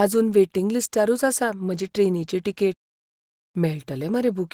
आजून वेटिंग लिस्टारूच आसा म्हाजी ट्रेनीची तिकेट. मेळटलें मरे